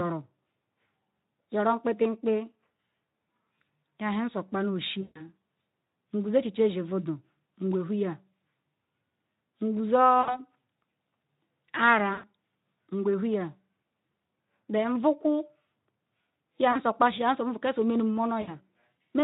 Iyoru Iyoru nkpikiti yaha suokpanu yeshea nguzo echiche ndiv-vendu qwehuhia nquzoo ara nqwehuhia then vukwu kasuokpasaa kesomenu munoryam